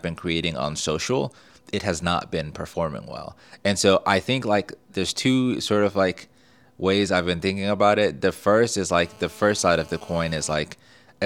been creating on social, it has not been performing well. And so I think like there's two sort of like ways I've been thinking about it. The first is like the first side of the coin is like